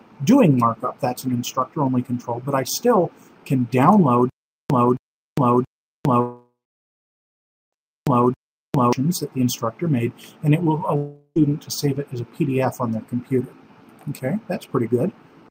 doing markup. That's an instructor-only control, but I still can download annotations that the instructor made, and it will allow student to save it as a PDF on their computer. Okay, that's pretty good.